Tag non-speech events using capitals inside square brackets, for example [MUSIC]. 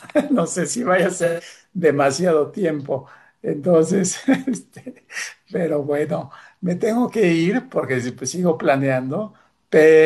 [LAUGHS] No sé si vaya a ser demasiado tiempo. Entonces, [LAUGHS] este, pero bueno, me tengo que ir porque si- pues, sigo planeando, pero